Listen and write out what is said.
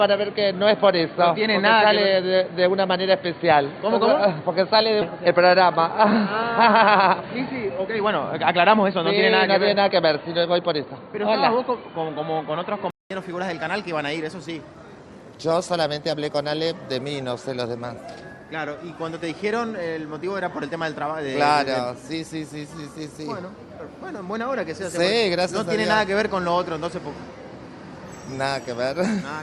van a ver que no es por eso. No tiene nada. sale de, una manera especial. ¿Cómo, cómo? Porque sale de manera especial? El programa. Ah, sí, ok, bueno, aclaramos eso, no tiene nada que ver. nada que ver, si no voy por eso. Pero estabas vos con, con otros compañeros, figuras del canal que iban a ir, eso sí. Yo solamente hablé con Ale de mí, no sé los demás. Claro, y cuando te dijeron el motivo era por el tema del trabajo. De, claro, sí, sí, sí, sí, sí, Bueno, bueno, en buena hora que sea. Sí, gracias. No tiene nada que ver con lo otro, entonces. Nada que ver. Nada